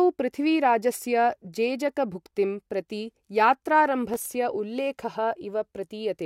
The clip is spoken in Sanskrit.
पृथ्वीराजस्य जेजकभुक्तिं प्रति यात्रारम्भस्य उल्लेखः इव प्रतीयते।